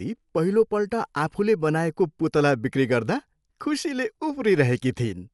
पहिलोपल्ट आफुले बनाएको पुतला बिक्री गर्दा खुशीले उफ्रिरहेकी थिइन्।